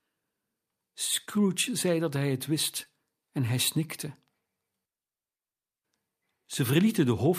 Scrooge zei dat hij het wist en hij snikte. Ze verlieten de